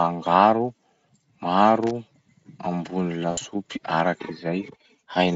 fangaro maro ambony lasopy araky zay hainao.